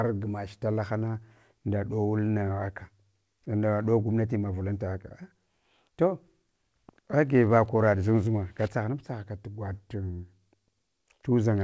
gmach telahana ɗowulna akara taɗo kph gwamnati ʒama toh agi vakoraɗ. Zunzunga gwu tsaghanab tsaghaka graɗ tudʒangagha